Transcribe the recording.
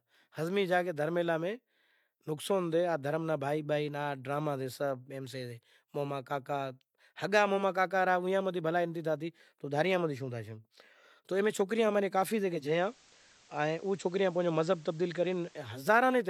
سے بنواس جاتا۔ رام جیکو ہتا اے ہمارا بنواس زاتا اینی وجہ تی امیں دیواری مناووی زائیشے، دیواری مناویساں، ہولی سے جیکو ہولکا نیں ماری تھیں۔ انے ہولی رنگانڑو تھی، ہولی رو تہوار مناوو زائیسے۔ خاص کرے امیں جیکو بی سئے